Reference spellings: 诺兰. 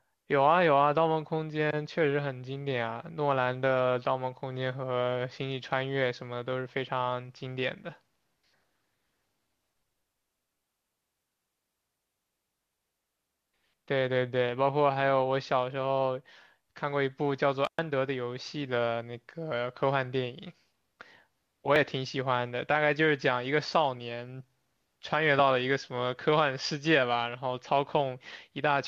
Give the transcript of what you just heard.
有啊有啊，《盗梦空间》确实很经典啊，诺兰的《盗梦空间》和《星际穿越》什么的都是非常经典的。对对对，包括还有我小时候看过一部叫做《安德的游戏》的那个科幻电影，我也挺喜欢的。大概就是讲一个少年穿越到了一个什么科幻世界吧，然后操控一大